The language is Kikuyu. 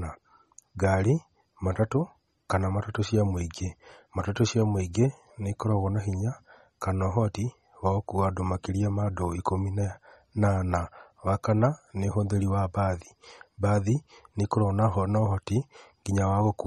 ngari, matatũ, kana matatũ cia mũingĩ. Matatũ cia mũingĩ, nĩ ikoragwo na hinya, kana ũhoti wa gũkua andũ makĩria ya ikũmi na anana. Wakana, nĩ ũhũthĩri wa mbathi. Mbathi nĩ ikoragwo na ũhoti wa gũkua